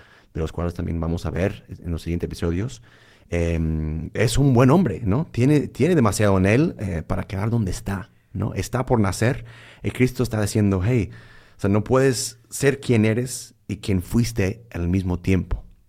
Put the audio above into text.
de los cuales también vamos a ver en los siguientes episodios. Em, es un buen hombre, ¿no? Tiene, tiene demasiado en él eh, para quedar donde está, ¿no? Está por nacer. Y Cristo está diciendo, hey, o sea, no puedes ser quien eres y quien fuiste al mismo tiempo.